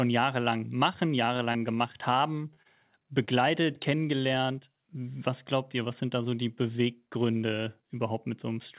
jahrelang machen, jahrelang gemacht haben, begleitet, kennengelernt. Was glaubt ihr, was sind da so die Beweggründe, überhaupt mit so einem